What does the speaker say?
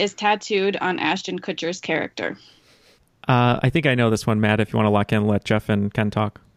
is tattooed on Ashton Kutcher's character? Uh, I think I know this one, Matt. If you want to lock in, let Jeff and Ken talk.